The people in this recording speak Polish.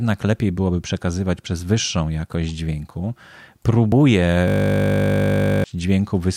jednak lepiej byłoby przekazywać przez wyższą jakość dźwięku. Próbuję dźwięku